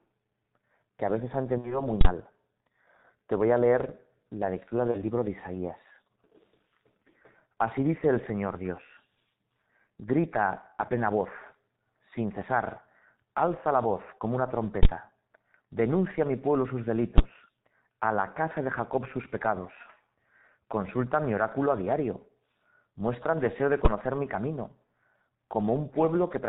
que a veces ha entendido muy mal. Te voy a leer la lectura del libro de Isaías. Así dice el Señor Dios. Grita a plena voz, sin cesar, alza la voz como una trompeta, denuncia a mi pueblo sus delitos, a la casa de Jacob sus pecados consultan mi oráculo a diario, muestran deseo de conocer mi camino, como un pueblo que